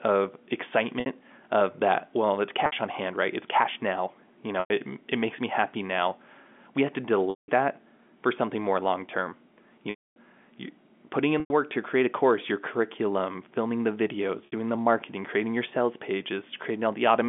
of excitement of that, well, it's cash on hand, right? It's cash now. You know, it it makes me happy now. We have to delay that for something more long term. You you putting in work to create a course, your curriculum, filming the videos, doing the marketing, creating your sales pages, creating all the